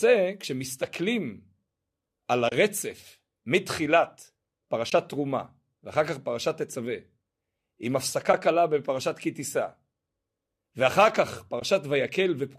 כשמסתכלים על הרצף מתחילת פרשת תרומה ואחר כך פרשת תצווה, עם הפסקה קלה בפרשת כי תישא, ואחר כך פרשת ויקל